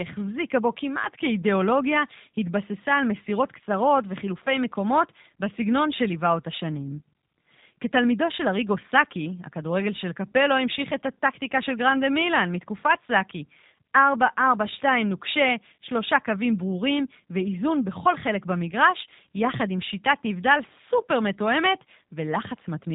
והחזיקה בו כמעט כאידיאולוגיה, התבססה על מסירות קצרות וחילופי מקומות בסגנון שליווה אותה שנים. כתלמידו של אריגו סאקי, הכדורגל של קפלו המשיך את הטקטיקה של גרנדה מילאן מתקופת סאקי. 4-4-2 נוקשה, שלושה קווים ברורים ואיזון בכל חלק במגרש, יחד עם שיטת נבדל סופר מתואמת ולחץ מתמיד